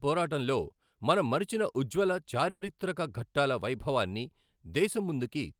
పోరాటంలో మనం మరిచిన ఉజ్వల చారిత్రక ఘట్టాల వైభవాన్ని దేశం ముందుకి